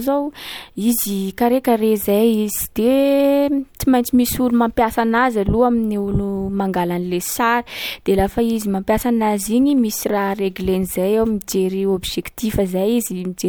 zao, izy carré carré zay izy. De tsy maintsy misy olo mampiasa anazy aloha amin’ny olo mangala an'le sary. De lafa izy mampiasa anazy igny, misy raha regleny zay ao. Mijery objectif zay izy, mijery